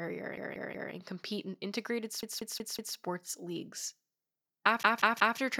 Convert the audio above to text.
barrier and compete in integrated sports leagues. After